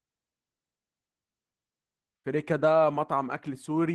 فريكه ده مطعم اكل سوري